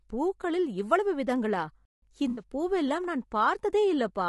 பூக்களில் இவ்வளவு விதங்களா? இந்தப் பூவெல்லாம் நான் பார்த்ததே இல்லப்பா.